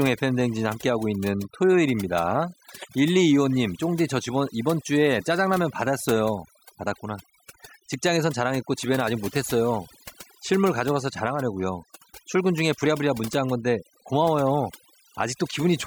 FM 댕진 함께하고 있는 토요일입니다. 1225님 쫑디 저 이번, 이번 주에 짜장라면 받았어요. 받았구나. 직장에선 자랑했고 집에는 아직 못했어요. 실물 가져가서 자랑하려고요. 출근 중에 부랴부랴 문자 한 건데 고마워요. 아직도 기분이